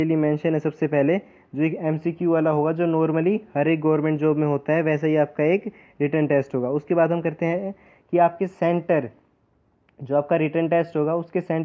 mention है सबसे पहले जो एक एमसीक्यू वाला होगा जो नॉर्मली हर एक गवर्नमेंट जॉब में होता है वैसा ही आपका एक रिटर्न टेस्ट होगा उसके बाद हम करते हैं कि आपके सेंटर जो आपका रिटर्न टेस्ट होगा उसके सेंटर